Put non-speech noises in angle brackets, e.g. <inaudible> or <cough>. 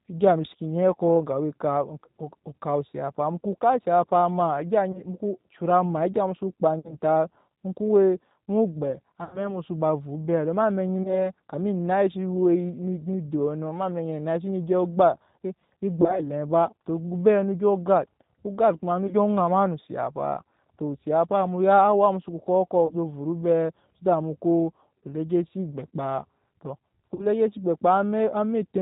egya mbi se ke nyiɛ kɔ eŋgo awa <hesitation> ekap osiyafa, mu ko kap osiyafa maa <hesitation> mu ko cura maa egya mu so kpa onyi entat oŋke we mu gbep mu so ba vuk obeɛ em'amɛk anyi kama enai we se we em'edo nɔ em'amɛk anyi nɛ enai xsene gyɛp egba elɛm ba tɔ obeɛ no o gat ogat kuma no ko ŋama no osiyafa tɔ osiyafa awa mu ya awa mu so kɔkɔk vut obeɛ so that mu ko legasi egbɛkpa tɔ mu legasi egbɛkpaa amɛk eteŋ